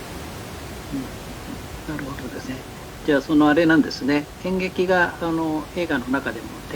うん、うん、うんなるほどですね。じゃあ、そのあれなんですね。演劇が、あの、映画の中でも